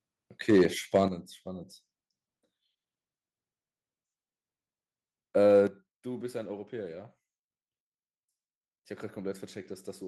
Okay, spannend, spannend. Äh, du bist ein Europäer, ja? Ich habe gerade komplett vercheckt, dass, dass du